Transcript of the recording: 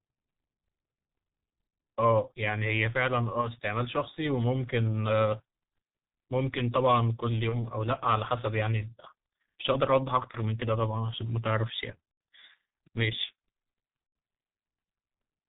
اه يعني هي فعلا اه استعمال شخصي وممكن ممكن طبعا كل يوم او لا على حسب يعني مش هقدر اوضح اكتر من كده طبعا عشان ما تعرفش يعني ماشي